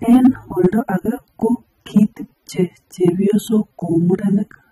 Eng olda age ko kitpche chebyosok kou murenik.